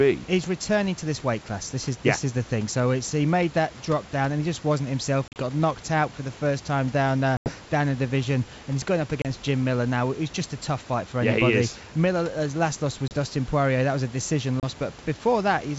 be. He's returning to this weight class. This is this yeah. is the thing. So it's he made that drop down, and he just wasn't himself. He got knocked out for the first time down uh, down a division, and he's going up against Jim Miller now. It was just a tough fight for anybody. Yeah, Miller's last loss was Dustin Poirier. That was a decision loss, but before that, he's